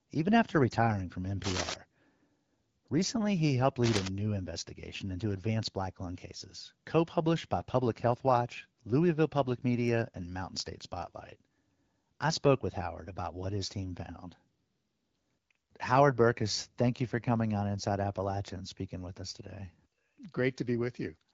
even after retiring from NPR. Recently, he helped lead a new investigation into advanced black lung cases, co published by Public Health Watch, Louisville Public Media, and Mountain State Spotlight. I spoke with Howard about what his team found. Howard Berkes, thank you for coming on Inside Appalachia and speaking with us today. Great to be with you.